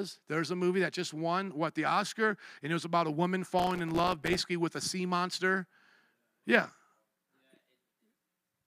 there's a movie that just won what the Oscar, and it was about a woman falling in love basically with a sea monster. Yeah.